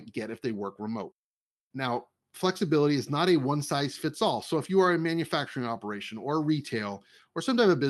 get if they work remote. Now, flexibility is not a one size fits all. So if you are a manufacturing operation or retail or some type of